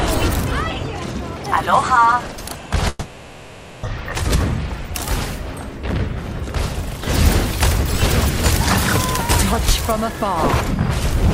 Aloha. Touch from afar.